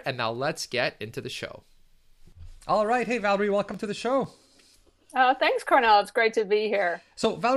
And now let's get into the show. All right. Hey, Valerie, welcome to the show. Uh, thanks, Kornel. It's great to be here. So, Valerie,